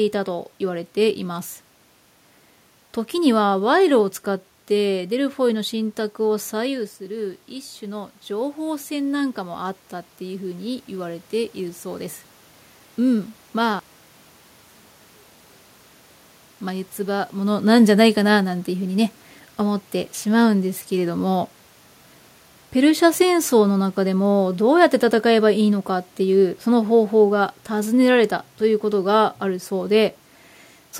いたと言われています。時には賄賂を使ってデルフォイの信託を左右する一種の情報戦なんかもあったっていうふうに言われているそうです。うん、まあ、信託ってちょっと眉唾ものなんじゃないかななんていうふうにね、思ってしまうんですけれども、ペルシャ戦争の中でもどうやって戦えばいいのかっていうその方法が尋ねられたということがあるそうでそ